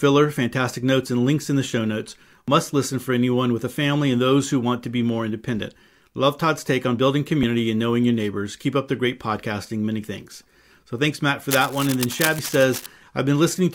filler, fantastic notes, and links in the show notes. Must listen for anyone with a family and those who want to be more independent. Love Todd's take on building community and knowing your neighbors. Keep up the great podcasting. Many thanks. So thanks, Matt, for that one. And then Shabby says, I've been listening